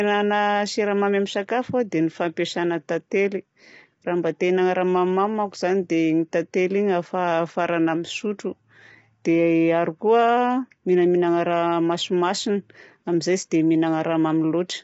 fagnenana siramamy amin'ny sakafo a dia ny fampiasana tantely. Raha mba te ihinana mamimamy manko izany dia iny tantely iny efa hafa- hafarana amin'ny sotro. Dia ary koa mila mihinana raha masimasina amin'izay tsy dia mihinana raha mamy loatry.